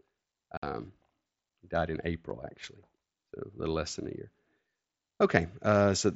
Um, died in April, actually so a little less than a year. Okay, uh, so